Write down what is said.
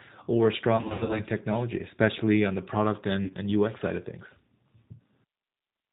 or strong underlying technology, especially on the product and, and UX side of things.